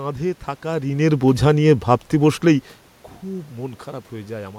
কাঁধে থাকা ঋণের বোঝা নিয়ে ভাবতে বসলেই খুব মন খারাপ হয়ে যায়